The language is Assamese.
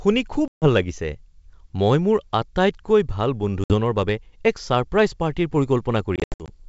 শুনি খুব ভাল লাগিছে! মই মোৰ আটাইতকৈ ভাল বন্ধুজনৰ বাবে এক ছাৰপ্ৰাইজ পাৰ্টীৰ পৰিকল্পনা কৰি আছোঁ।